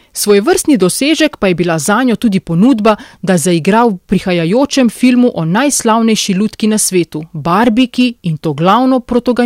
Svojevrstni dosežek pa je bila zanjo tudi ponudba, da zaigra v prihajajočem filmu o najslavnejši lutki na svetu, barbiki, in to glavno